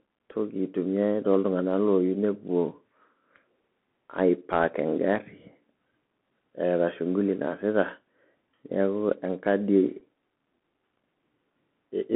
toki tene toltung'anak ooyie nepuo ai park engarrii eetaa shughuli naasita neeku enkadi